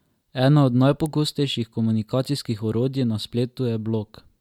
Ena od najpogostejših komunikacijskih orodij na spletu je blog.